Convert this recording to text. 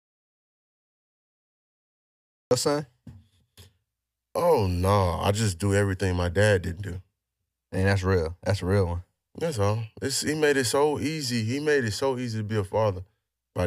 that your son? Oh no, I just do everything my dad didn't do. And that's real. That's a real one. That's all. It's, he made it so easy. He made it so easy to be a father by